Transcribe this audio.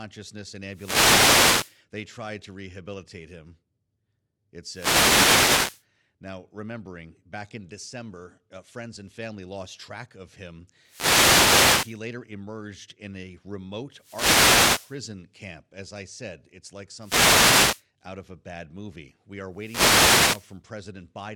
consciousness, an ambulance arrived. They tried to rehabilitate him, it says, but he died. Now, remembering back in December, uh, friends and family lost track of him. Uh, he later emerged in a remote Arctic prison camp. As I said, it's like something out of a bad movie. We are waiting to hear now from President